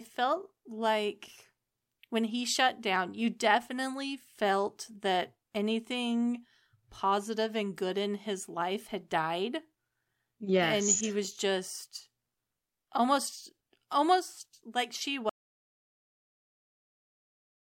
felt like when he shut down, you definitely felt that anything positive and good in his life had died. Yes. And he was just almost almost like she was,